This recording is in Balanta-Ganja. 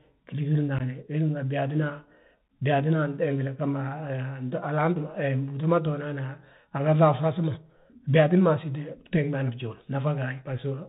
gi lígiri ndaani, we tínga byaatina hentele mbúuta tooni hana agaŧi a frasa ma. Byaatini maa ssiti teeŋi ndaani nafa gaaj basgo,